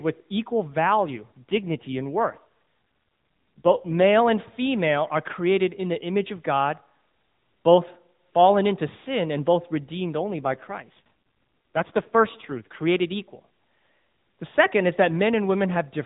with equal value, dignity, and worth. Both male and female are created in the image of God, both fallen into sin and both redeemed only by Christ. That's the first truth, created equal. The second is that men and women have